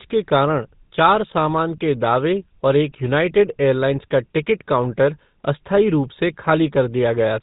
के कारण, चार सामान के दावे और एक यूनाइटेड एयरलाइंस का टिकट काउंटर अस्थायी रूप से खाली कर दिया गया